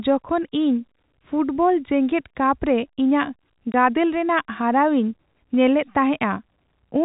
ᱡᱚᱠᱷᱚᱱ ᱤᱧ ᱯᱷᱩᱴᱵᱚᱞ ᱡᱮᱜᱮᱫ ᱠᱟᱯ ᱨᱮ ᱤᱧᱟᱹᱜ ᱜᱟᱫᱮᱞ ᱨᱮᱱᱟᱜ ᱦᱟᱨᱟᱣ ᱤᱧ ᱧᱮᱞᱮᱫ ᱛᱟᱦᱮᱸᱼᱟ